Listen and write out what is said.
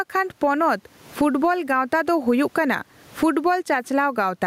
ᱯᱚᱱᱚᱛ ᱯᱷᱩᱴᱵᱚᱞ ᱜᱟᱣᱛᱟ ᱫᱚ ᱦᱩᱭᱩᱜ ᱠᱟᱱᱟ ᱯᱷᱩᱴᱵᱚᱞ ᱪᱟᱪᱞᱟᱣ ᱜᱟᱣᱛᱟ